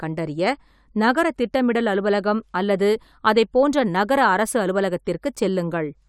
கண்டறிய, நகர திட்டமிடல் அலுவலகம் அல்லது அதைப் போன்ற நகர அரசு அலுவலகத்திற்குச் செல்லுங்கள்.